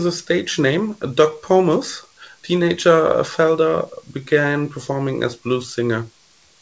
the stage name "Doc Pomus", teenager Felder began performing as a blues singer.